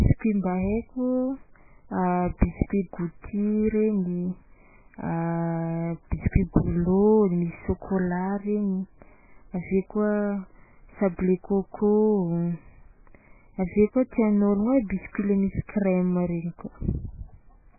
biscuit mba haiko: biscuit gouty regny, biscuit bôlô misy sôkôlà regny, avy eo koa sablé coco, avy eo koa tian'ologno biscuit le misy krema regny koa.